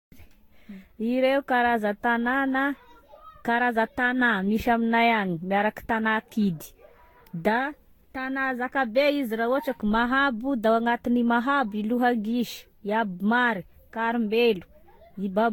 Ireo karaza-tanana, karaza-tana misy aminay agny miaraky tana kidy: da tana zakabe izy raha ohatrako Mahabo, da agnatiny Mahabo i Lohagisy, i Abomary, Karimbelo, i